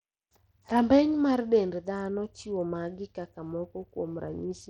Rameny mar dend dhano chiwo magi kaka moko kuom ranyisi